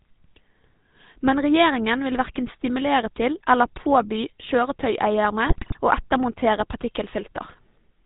Men Regjeringen vil hverken stimulere til eller påby kjøretøyeierne å ettermontere partikkelfilter.